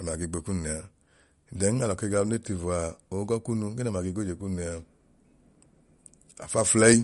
amia ge gboko kum lẹa. Then alọ ke ga unativ aa oo gọ kunu ẹgẹ na ami a ge g'ooje kum lẹaa, afaafulẹyi